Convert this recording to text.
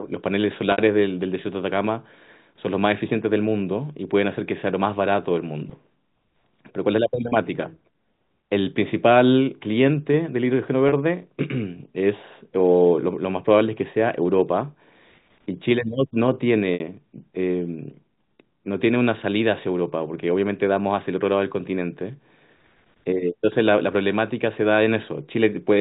los paneles solares del, del desierto de Atacama son los más eficientes del mundo y pueden hacer que sea lo más barato del mundo. Pero ¿cuál es la problemática? El principal cliente del hidrógeno verde es, o lo, lo más probable es que sea Europa, y Chile no, no tiene, eh, no tiene una salida hacia Europa, porque obviamente damos hacia el otro lado del continente. Eh, entonces la, la problemática se da en eso. Chile puede